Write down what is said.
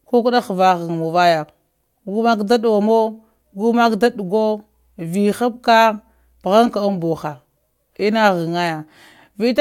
kukəɗa ghəwa ghaŋ muvaya gumak da ɗomo gumaki dəgo vihaka pəghaŋk ka dan buha inna ghəŋ ya vita